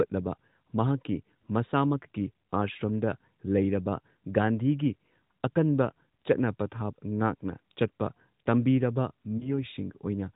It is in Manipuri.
ꯈꯣꯝꯒꯠꯂꯕ ꯃꯍꯥꯛꯀꯤ ꯃꯁꯥꯃꯛꯀꯤ ꯑꯁ꯭ꯔꯝꯗ ꯂꯩꯔꯕ ꯒꯥꯟꯙꯤꯒꯤ ꯑꯀꯟꯕ ꯆꯠꯅ ꯄꯊꯥꯞ ꯉꯥꯛꯅ ꯆꯠꯄ ꯇꯝꯕꯤꯔꯕ ꯃꯤꯑꯣꯏꯁꯤꯡ ꯑꯣꯏꯅ